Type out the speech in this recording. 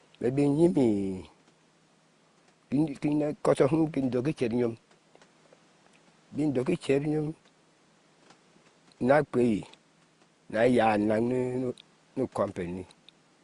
me ni nyinmii kini kini kɔtɔ hum kinbi doki icer nyom kin doki ker nyom na kpei na yaa anaŋ nu copeni